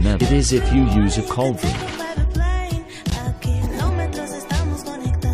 net? It is if you use a cauldron.